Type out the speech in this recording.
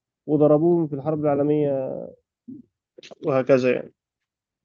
وضربوهم في الحرب العالمية وهكذا يعني